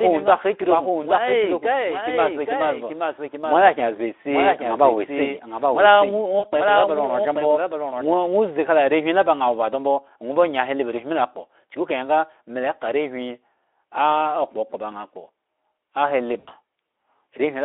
arehwin nga gba akhwo wundu kha akpri aknu ŋwo ai kai kyenmezbo kyenmezbo, moala akyenzbo asi aŋha mbo wo asi angyi mola ŋwo kpo ekpla la balo ran ghre mbo ŋwo ŋwo zi kala arehwin laba ŋha wo ba do mbo ŋwo mbo ŋye ahahi aremilo akpo chuku kaha nga melaka arehwin okpokpo la ba ŋha kpo ahahi baŋ arehwin